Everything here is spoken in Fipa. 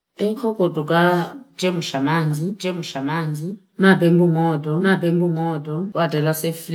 Mkoko tuka jemusha manzi. Mabengu modo. Wate la seflia